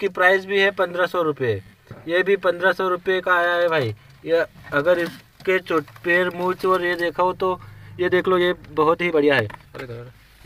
price भी है पंद्रह सौ रुपये ये भी पंद्रह सौ रुपये का आया है भाई ये अगर इसके चोट पैर मूछ और ये देखो तो ये देख लो ये बहुत ही बढ़िया है